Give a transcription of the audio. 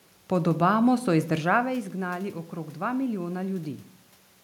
Pod Obamo so iz države izgnali okrog dva milijona ljudi.